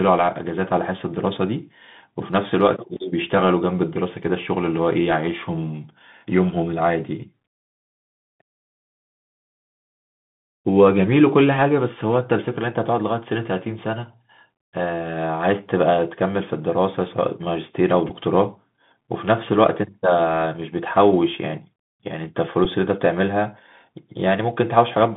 على أجازات على حس الدراسة دي وفي نفس الوقت بيشتغلوا جنب الدراسة كده الشغل اللي هو إيه يعيشهم يومهم العادي هو جميل وكل حاجة بس هو أنت الفكرة إن أنت هتقعد لغاية سنة 30 سنة آه عايز تبقى تكمل في الدراسة سواء ماجستير أو دكتوراه وفي نفس الوقت أنت مش بتحوش يعني يعني أنت الفلوس اللي أنت بتعملها يعني ممكن تحوش حاجات